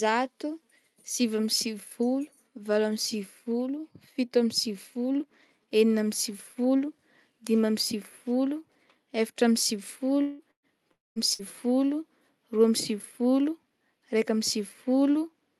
Zato, sivy amby sivifolo, valo amby sivifolo, fito amby sivifolo, enina amby sivifolo, dimy amby sivifolo, efatra amby sivifolo, amby sivifolo, roa amby sivifolo, raiky amby sivifolo,